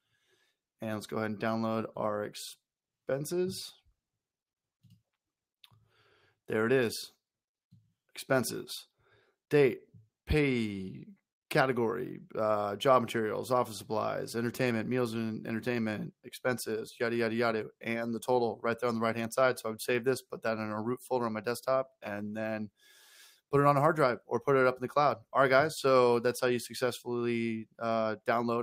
And let's go ahead and download our expenses. There it is. Expenses. Date, pay, category uh, job materials, office supplies, entertainment, meals and entertainment, expenses, yada, yada, yada, and the total right there on the right hand side. So I would save this, put that in a root folder on my desktop, and then put it on a hard drive or put it up in the cloud. All right, guys. So that's how you successfully uh, download